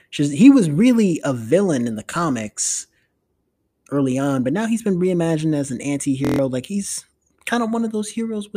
Shaz- he was really a villain in the comics early on, but now he's been reimagined as an anti hero. Like he's kind of one of those heroes